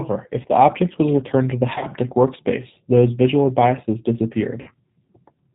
if the object was returned to the haptic workspace, those visual biases disappeared.